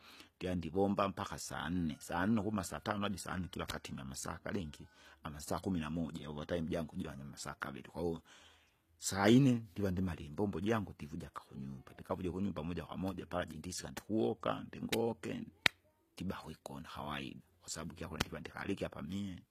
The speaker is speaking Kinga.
ndyandivomba mpaka sanne, sanne ukuma satano adi sanne kiva katinga masaa akalinga amasaa kumi na moja ova taimu jangu java nyamasaa, kwauwo sainne ndiva ndimale imbombo jangu ndivujaga, ndikavuje kunyumba moja kwa moja pala jindisika ndikuwoka, ndingoke ndiba kwikona kawaida, kwasabu ikyakurya ndiva ndikali ikyapamie